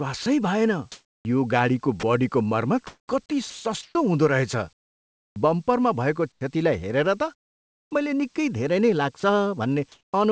विश्वासै भएन यो गाजीको बडीको मर्मत कति सस्तो हुँदोरहेछ! बम्परमा भएको क्षतिलाई हेरेर त मैले निकै धेरै नै लाग्छ भन्ने